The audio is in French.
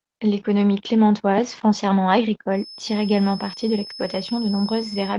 L'économie clémentoise, foncièrement agricole, tire également parti de l'exploitation de nombreuses